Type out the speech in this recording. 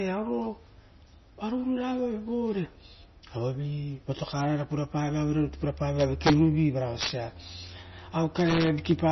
iai votokaraiare ane kerurovu vosa aue kareia vikipaepao